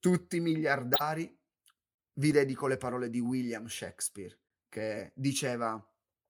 tutti i miliardari, vi dedico le parole di William Shakespeare, che diceva